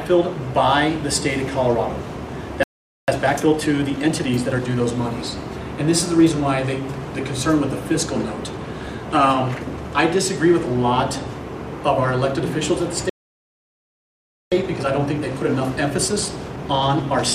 backfilled by the state of Colorado. That's backfilled to the entities that are due those monies. And this is the reason why they, the concern with the fiscal note. Um, I disagree with a lot of our elected officials at the state because I don't think they put enough emphasis on our